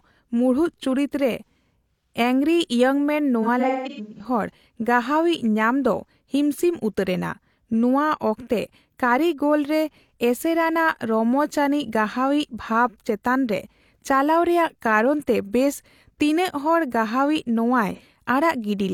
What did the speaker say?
ᱢᱩᱲᱩᱫ ᱪᱩᱨᱤᱛ ᱨᱮ ᱮᱝᱜᱟᱨᱤ ᱤᱭᱳᱝ ᱢᱮᱱ ᱱᱚᱣᱟ ᱞᱟᱹᱜᱤᱫ ᱢᱤᱫᱦᱚᱲ ᱜᱟᱦᱟᱣ ᱤᱪ ᱧᱟᱢ ᱫᱚ ᱦᱤᱢᱥᱤᱢ ᱩᱛᱟᱹᱨᱮᱱᱟ; ᱱᱚᱣᱟ ᱚᱠᱛᱮ ᱠᱟᱹᱨᱤᱜᱚᱞ ᱨᱮ ᱮᱥᱮᱨᱟᱱᱟᱜ ᱨᱚᱢᱚᱪ ᱟᱱᱤᱪ ᱜᱟᱦᱟᱭᱤᱪ ᱵᱷᱟᱵ ᱪᱮᱛᱟᱱᱨᱮ ᱪᱟᱞᱟᱣ ᱨᱮᱭᱟᱜ ᱠᱟᱨᱚᱱ ᱛᱮ ᱵᱮᱥ ᱛᱤᱱᱟᱹᱜᱦᱚᱲ ᱜᱟᱦᱟᱣᱤᱪ ᱱᱚᱣᱟᱭ ᱟᱲᱟᱜ ᱜᱤᱰᱤ